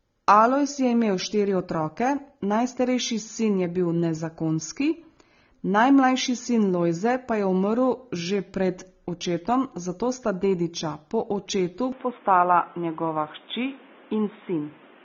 Alojz je imel štiri otroke, najstarejši sin je bil nezakonski, najmlajši sin Lojze pa je umrl že pred očetom, zato sta dediča po očetu postala njegova hči in sin.